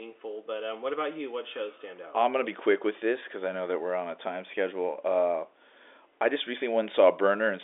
meaningful. But um, what about you? What shows stand out? I'm gonna be quick with this because I know that we're on a time schedule. Uh, I just recently went and saw Burner in